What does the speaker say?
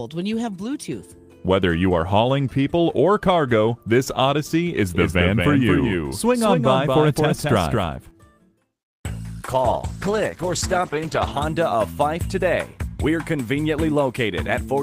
when you have Bluetooth. Whether you are hauling people or cargo, this Odyssey is the van for you. Swing on by for a test drive. Call, click, or stop into Honda of Fife today. We're conveniently located at